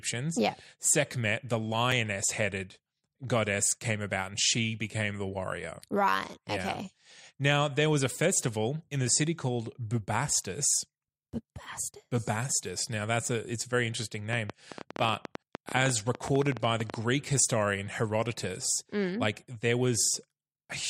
Egyptians, yeah. Sekhmet, the lioness-headed goddess, came about, and she became the warrior. Right. Okay. Yeah. Now, there was a festival in the city called Bubastis Babastus. Now that's a it's a very interesting name, but as recorded by the Greek historian Herodotus, mm. like there was a